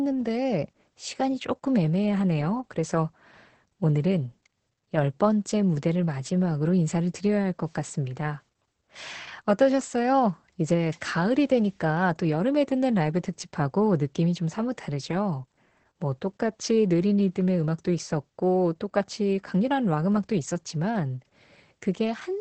했는데 시간이 조금 애매하네요. 그래서 오늘은 열 번째 무대를 마지막으로 인사를 드려야 할 것 같습니다. 어떠셨어요? 이제 가을이 되니까 또 여름에 듣는 라이브 특집하고 느낌이 좀 사뭇 다르죠? 뭐 똑같이 느린 리듬의 음악도 있었고 똑같이 강렬한 락 음악도 있었지만 그게